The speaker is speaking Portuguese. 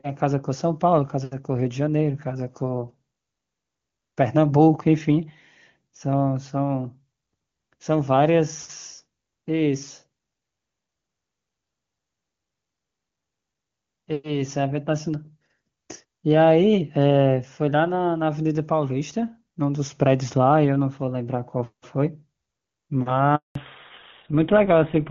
a Casa Cor São Paulo, Casa Cor Rio de Janeiro, Casa Cor Pernambuco, enfim. São, são, são várias. Isso, isso, é evento nacional. E aí, é, foi lá na, na Avenida Paulista, num dos prédios lá, eu não vou lembrar qual foi, mas muito legal, assim,